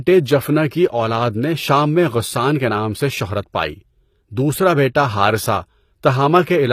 جفنہ کی اولاد نے شام میں غسّان کے نام سے شہرت پائی، دوسرا بیٹا حارثہ، تہامہ کے